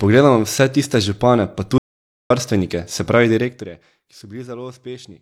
pogledamo vse tiste župane pa gospodarstvenike, se pravi direktorje, ki so bili zelo uspešni,